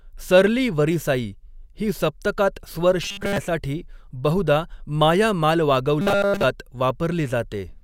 सरली वरीसाई ही सप्तकात स्वर शिकण्यासाठी, बहुधा मायामालवागौला रागात वापरली जाते.